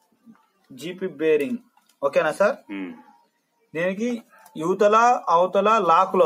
GP bearing ఓకేనా sir దీనికి యువతల అవతల లాకులు